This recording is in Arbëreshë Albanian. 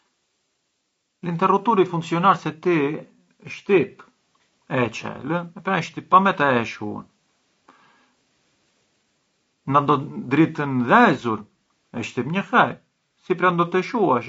L’interrutturi funcjonar se ti shtip e çel e pran e shtyp pometa e e shuan, na do dritën dhezur e shtyp një herë, si pran do të e shuash,